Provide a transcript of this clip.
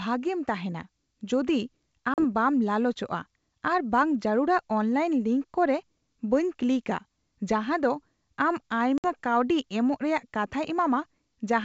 ᱵᱷᱟᱜᱮᱢ ᱛᱟᱦᱮᱱᱟ ᱡᱩᱫᱤ ᱟᱢ ᱵᱟᱢ ᱞᱟᱞᱚᱪᱚᱜᱼᱟ ᱟᱨ ᱵᱟᱝ ᱡᱟᱹᱨᱩᱲᱟᱜ ᱚᱱᱞᱟᱭᱤᱱ ᱞᱤᱝᱠ ᱠᱩᱨᱮ ᱵᱟᱱ ᱠᱞᱤᱠᱟ ᱡᱟᱦᱟ ᱫᱚ ᱟᱢ ᱟᱭᱢᱟ ᱠᱟᱹᱣᱰᱤ ᱮᱢᱚᱜ ᱨᱮᱭᱟᱜ ᱠᱟᱛᱷᱟᱭ ᱮᱢᱟᱢᱟ